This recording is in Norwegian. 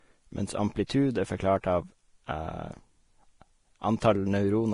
Mens amplitude er forklart av antall neuroner